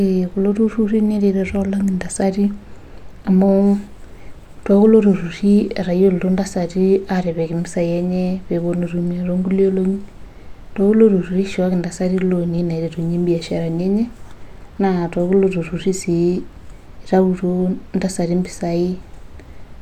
kulo tururi netaretuo oleng entasati amuu too kule tururi etayiolito entasati etayiolito entasati atipika eropiani enye pee epuonu aitumia tee nkulie olongi tee kulo tururi eishoki entasati loonii naiterunye biasharani enye naa tekulo tururi sii etum mpisai enaa